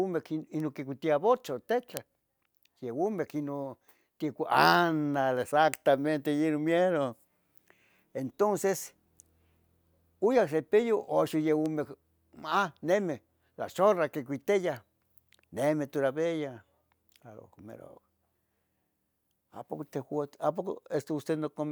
omic inon quicuitia vocho tetlah, yeh omic inon ti, andale exactamente yenon mero. Entonces, oyah xepeyo oxon ya ome ah nemi, la zorra quecuiteyah, nemi todavia, ah ohcon mero, apoco tehua, apoco este usted no